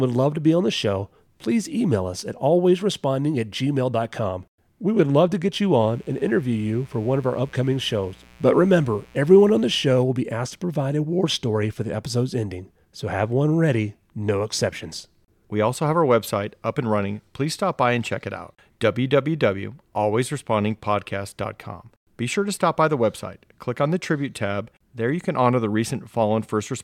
would love to be on the show, please email us at alwaysresponding at gmail.com. We would love to get you on and interview you for one of our upcoming shows. But remember, everyone on the show will be asked to provide a war story for the episode's ending, so have one ready, no exceptions. We also have our website up and running. Please stop by and check it out www.alwaysrespondingpodcast.com. Be sure to stop by the website, click on the tribute tab. There you can honor the recent fallen first